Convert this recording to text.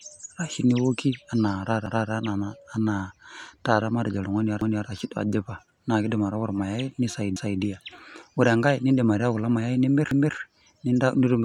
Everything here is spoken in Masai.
arashu niokie anaa taa taata anaa taata oltung'ani oata shida anaa ojipa naa keidim atooko ormayai neisaidiaa. Ore enkai naa indi aitayu kulo Mayai nimir , nitum